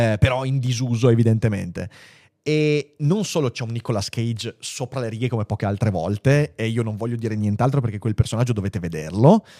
però in disuso evidentemente. E non solo c'è un Nicolas Cage sopra le righe come poche altre volte, e io non voglio dire nient'altro perché quel personaggio dovete vederlo,